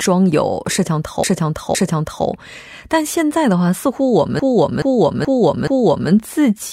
装有摄像头。但现在的话，似乎我们自